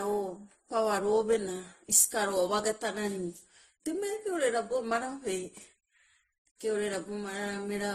o pawa lowena iskalo awagata naning te meeke ule labomalape, teke ule labomalala mela